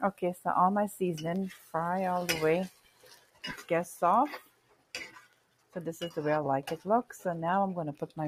Okay, so all my seasoning, fry all the way. It gets soft. So this is the way I like it looks. So now I'm going to put my